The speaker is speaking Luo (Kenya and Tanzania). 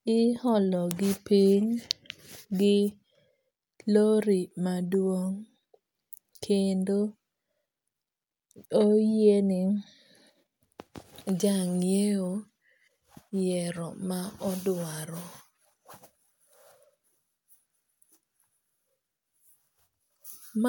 Iholo gi piny gi lori maduong' kendo oyiene ja ng'iew yiero ma odwaro. Ma